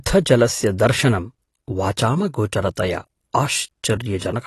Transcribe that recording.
दर्शनं वाचामगोचरतया आश्चर्यजनकमस्ति।